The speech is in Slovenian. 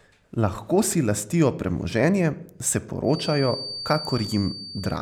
Lahko si lastijo premoženje, se poročajo, kakor jim